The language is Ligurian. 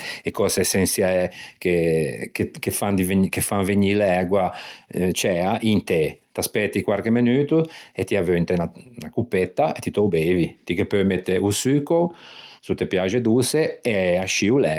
cöse essençiæ che che fan divegn- che fan vegnî l'ægua ciæa in té. T'aspeti quarche menuto e ti â veui inte unna coppetta e ti t'ô beivi. Ti ghe peu mette o succao s'o te piaxe doçe e ascì o læte